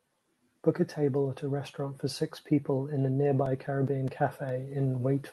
book a table at a restaurant for six people in a nearby caribbean cafe in